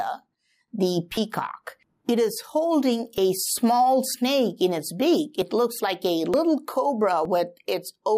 the peacock. It is holding a small snake in its beak. It looks like a little cobra with its